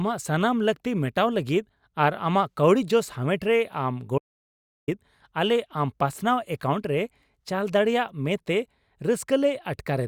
ᱟᱢᱟᱜ ᱥᱟᱱᱟᱢ ᱞᱟᱹᱠᱛᱤ ᱢᱮᱴᱟᱣ ᱞᱟᱹᱜᱤᱫ ᱟᱨ ᱟᱢᱟᱜ ᱠᱟᱹᱣᱰᱤ ᱡᱚᱥ ᱦᱟᱢᱮᱴ ᱨᱮ ᱟᱢ ᱞᱟᱹᱜᱤᱫ ᱟᱞᱮ ᱟᱢ ᱯᱟᱥᱱᱟᱣᱟᱱ ᱮᱠᱟᱣᱩᱱᱴ ᱞᱮ ᱪᱟᱞ ᱫᱟᱲᱮᱭᱟᱜ ᱢᱮ ᱛᱮ ᱨᱟᱹᱥᱠᱟᱹᱞᱮ ᱟᱴᱠᱟᱨ